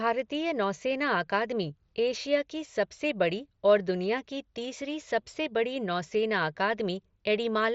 भारतीय नौसेना अकादमी, एशिया की सबसे बड़ी और दुनिया की तीसरी सबसे बड़ी नौसेना अकादमी, एड़िमाला